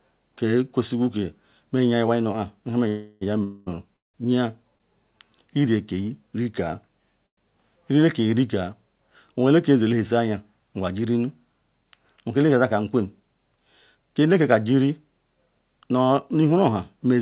ke qwesiru ke meyeya Iwai hakpa yea, Irikeyi rika, Irilekeyi rika oweru eleke nye elehisi anya nkwa jirin oweru ele yaka nkwem ke eleka jiri nu Iwhuruoha mezi